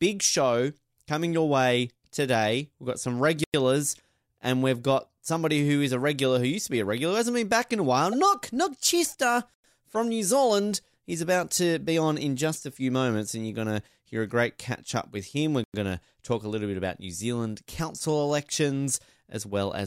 Big show coming your way today. We've got some regulars and we've got somebody who is a regular who used to be a regular, hasn't been back in a while. Knock, Knock Chester from New Zealand. He's about to be on in just a few moments and you're going to Hear a great catch up with him. We're going to talk a little bit about New Zealand council elections, as well as